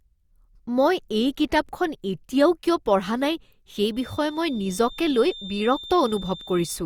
মই এই কিতাপখন এতিয়াও কিয় পঢ়া নাই সেই বিষয়ে মই নিজকে লৈ বিৰক্ত অনুভৱ কৰিছোঁ।